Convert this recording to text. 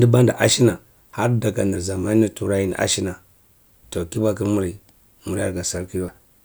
banda ashena har daga zamani turai nir ashina muradi aka sarki na,